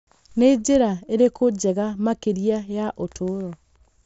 Nĩ njĩra ĩrĩkũ njega makĩria ya ũtũũro?